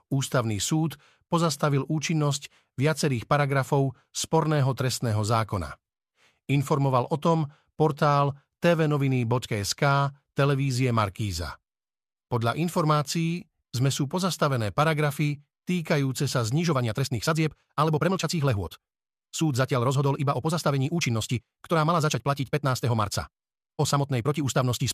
Ústavný súd pozastavil účinnosť viacerých paragrafov sporného trestného zákona. Informoval o tom portál tvnoviny.sk televízie Markíza. Podľa informácií sme sú pozastavené paragrafy týkajúce sa znižovania trestných sadzieb alebo premlčacích lehôd. Súd zatiaľ rozhodol iba o pozastavení účinnosti, ktorá mala začať platiť 15. marca. O samotnej protiústavnosti